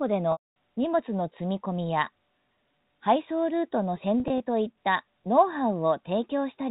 庫での荷物の積み込みや、配送ルートの選定といったノウハウを提供した